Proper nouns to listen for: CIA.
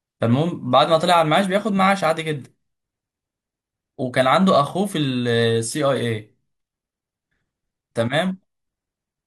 فالمهم بعد ما طلع على المعاش بياخد معاش عادي جدا وكان عنده اخوه في السي اي اي تمام